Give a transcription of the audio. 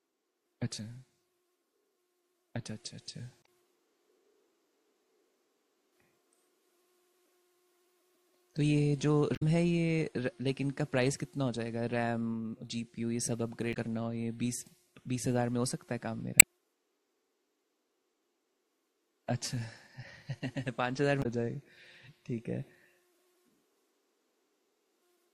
अच्छा अच्छा अच्छा अच्छा तो ये जो है ये र- लाइक इनका प्राइस कितना हो जाएगा रैम जीपीयू ये सब अपग्रेड करना हो ये बीस बीस हज़ार में हो सकता है काम मेरा अच्छा पाँच हज़ार हो जाएगा ठीक है